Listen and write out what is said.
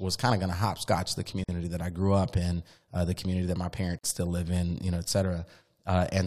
was kind of going to hopscotch the community that I grew up in, uh, the community that my parents still live in, you know, et cetera. Uh, and